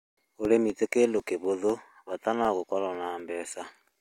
Ũrĩmi ti kĩndũ kĩhũthũ, bata no gũkorũo na mbeca